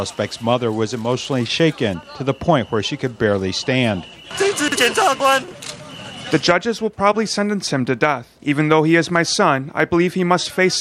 suspect's mother was emotionally shaken to the point where she could barely stand. The judges will probably sentence him to death. Even though he is my son, I believe he must face